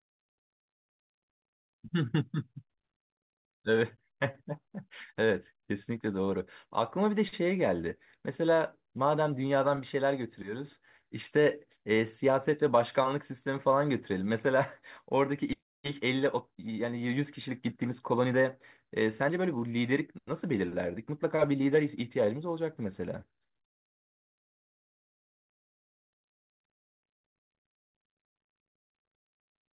Evet. Evet, kesinlikle doğru. Aklıma bir de şey geldi. Mesela madem dünyadan bir şeyler götürüyoruz, işte e, siyaset ve başkanlık sistemi falan götürelim. Mesela oradaki ilk 50 o- yani 100 kişilik gittiğimiz kolonide e, sence böyle bu lideri nasıl belirlerdik? Mutlaka bir lider ihtiyacımız olacaktı mesela.